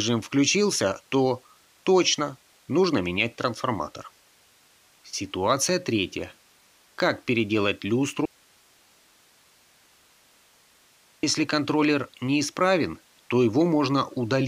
режим включился, то точно Нужно менять трансформатор. Ситуация третья. Как переделать люстру Если контроллер неисправен, то его можно удалить,